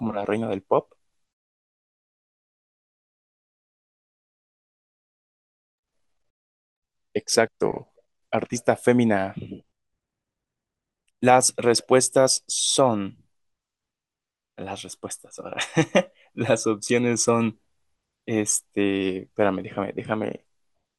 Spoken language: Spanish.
como la reina del pop? Exacto. Artista fémina. Las respuestas son. Las respuestas ahora. Las opciones son. Este. Espérame, déjame, déjame.